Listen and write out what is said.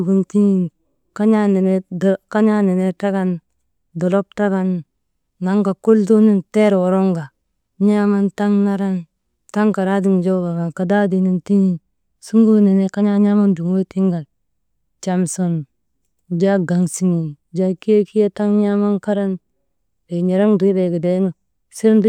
tiŋin kan̰aa nenee «hesitation» trakan, dolok trakan, naŋka kultuu nun teer woroŋka n̰aaman taŋ naran, taŋ garaatiŋ wujaa wurŋan kadaadiinun tiŋin, suŋoo nenee kan̰aa n̰aaman duŋoo tiŋ kan cam sun, wujaa gaŋ siŋen wujaa kiya, kiya, kiya taŋ n̰aaman karan wey n̰erek ndritee gidaynu, sirndijee